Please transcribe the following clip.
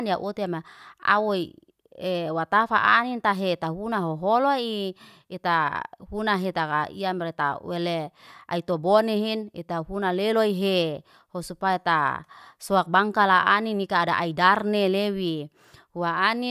otea am awoy e watafa anin tahe ta huna ho hoholi. Eta funa heta iyam reta wele, ai tobone hin eta funa leloy he. Hosupayata sowak bangkala aneni keada aiderne lewi, hua anin